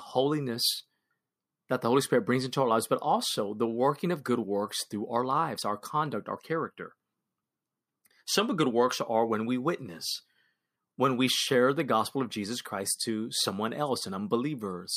holiness that the Holy Spirit brings into our lives, but also the working of good works through our lives, our conduct, our character. Some of good works are when we witness, when we share the gospel of Jesus Christ to someone else, an unbeliever,